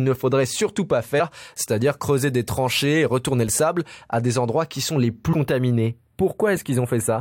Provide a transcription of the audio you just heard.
ne faudrait surtout pas faire, c'est-à-dire creuser des tranchées et retourner le sable à des endroits qui sont les plus contaminés pourquoi est-ce qu'ils ont fait ça